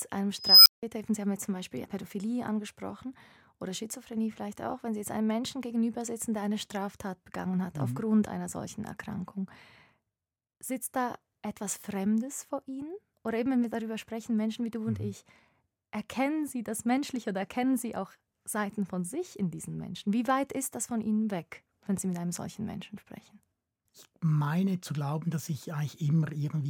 einem Straftäter Sie haben jetzt zum Beispiel Pädophilie angesprochen oder Schizophrenie vielleicht auch, wenn Sie jetzt einem Menschen gegenüber sitzen, der eine Straftat begangen hat mhm. aufgrund einer solchen Erkrankung. Sitzt da etwas Fremdes vor Ihnen? Oder eben, wenn wir darüber sprechen, Menschen wie du mhm. und ich, erkennen Sie das Menschliche oder erkennen Sie auch Seiten von sich in diesen Menschen? Wie weit ist das von Ihnen weg, wenn Sie mit einem solchen Menschen sprechen? ich meine zu glauben, dass ich eigentlich immer irgendwie